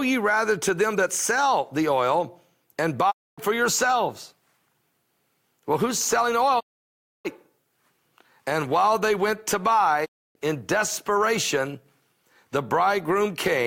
ye rather to them that sell the oil and buy for yourselves. Well, who's selling oil And while they went to buy in desperation, the bridegroom came,